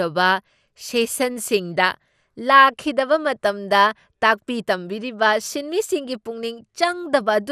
ꯇꯧꯔꯕ ꯁꯦꯁꯟꯁꯤꯡꯗ ꯂꯥꯛꯈꯤꯗꯕ ꯃꯇꯝꯗ ꯇꯥꯛꯄꯤ ꯇꯝꯕꯤꯔꯤꯕ ꯁꯤꯟꯃꯤꯁꯤꯡꯒꯤ ꯄꯨꯛꯅꯤꯡ ꯆꯪꯗꯕ